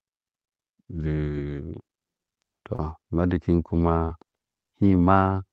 dɨ lo’’ madɨkinyi kuma hɨnyi ma